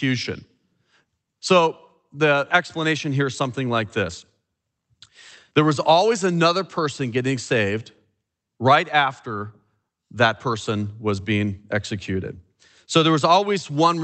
persecution. So the explanation here is something like this there was always another person getting saved right after that person was being executed. So there was always one